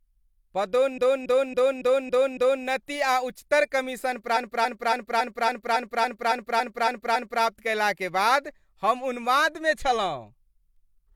पदोन्नति आ उच्चतर कमीशन प्राप्त कयलाक बाद, हम उन्माद में छलहुँ।